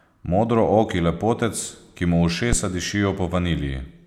Modrooki lepotec, ki mu ušesa dišijo po vaniliji.